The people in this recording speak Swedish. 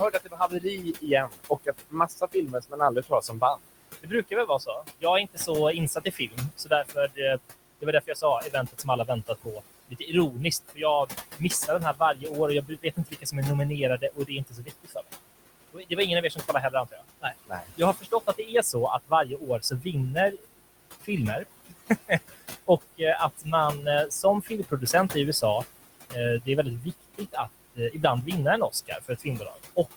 hörde att det var haveri igen och att massa filmer som man aldrig hört talas om vann. Det brukar väl vara så. Jag är inte så insatt i film, så därför, eh, det var därför jag sa eventet som alla väntat på, lite ironiskt, för jag missar den här varje år och jag vet inte vilka som är nominerade och det är inte så viktigt för mig. Och det var ingen av er som kollade heller antar jag? Nej. Nej. Jag har förstått att det är så att varje år så vinner eh, filmer och eh, att man som filmproducent i USA, det är väldigt viktigt att Eh, ibland vinna en Oscar för ett filmbolag. Och det